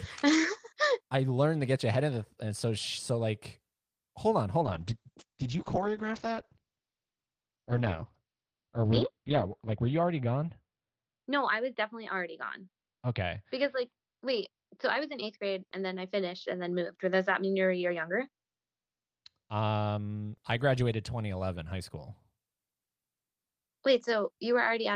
I learned to get you ahead of the, and so so like, hold on, hold on. Did did you choreograph that, or no, or were, Me? yeah, like were you already gone? No, I was definitely already gone. Okay. Because like, wait, so I was in eighth grade, and then I finished, and then moved. does that mean you're a year younger? Um, I graduated 2011 high school. Wait, so you were already out